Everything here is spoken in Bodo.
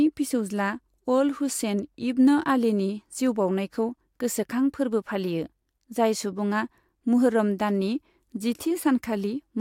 फिसौज्ला अल हुसैन इब्न आलीनि जिउ बाउनायखौ गोसोखां फोरबो फालियो, जाय सुबुङा मुहर्रम दाननि जिथि सानखालि